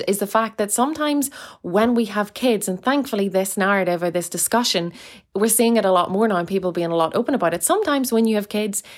is the fact that sometimes when we have kids, and thankfully this narrative or this discussion, we're seeing it a lot more now and people being a lot open about it. Sometimes when you have kids,